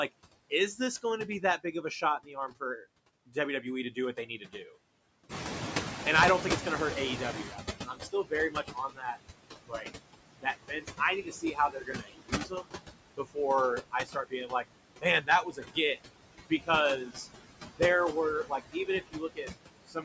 like, is this going to be that big of a shot in the arm for WWE to do what they need to do. And I don't think it's going to hurt AEW that much. And I'm still very much on that like that fence. I need to see how they're going to use them before I start being like, "Man, that was a get." Because there were like even if you look at some